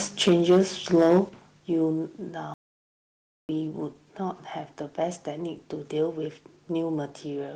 changes slow you now we would not have the best technique to deal with new material